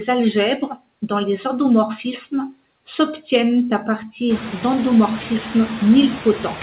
algèbres dans les endomorphismes s'obtiennent à partir d'endomorphismes nilpotents.